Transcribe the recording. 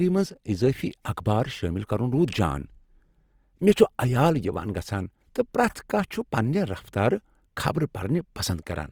منٛز اضٲفی اخبار شٲمل کرن روٗد جان! مےٚ چھ عیال یوان گژھان، تہٕ پرٛیتھ کانٛہہ چھ پننہ رفتارٕ خبرٕ پرنہ پسند کران۔